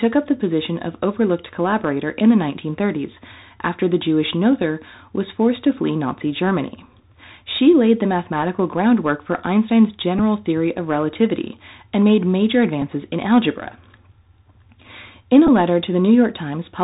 took up the position of overlooked collaborator in the 1930s, after the Jewish Noether was forced to flee Nazi Germany. She laid the mathematical groundwork for Einstein's general theory of relativity and made major advances in algebra. In a letter to the New York Times